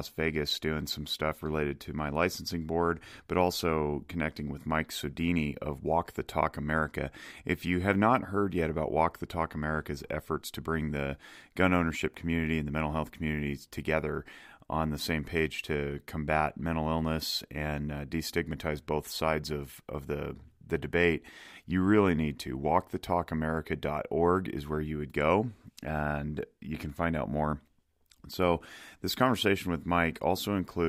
Vegas doing some stuff related to my licensing board, but also connecting with Mike Sodini of Walk the Talk America. If you have not heard yet about Walk the Talk America's efforts to bring the gun ownership community and the mental health communities together, on the same page to combat mental illness and uh, destigmatize both sides of, of the the debate, you really need to. WalkTheTalkAmerica.org is where you would go, and you can find out more. So, this conversation with Mike also